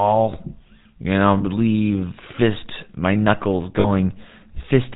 wall. You know, leave fist my knuckles going fist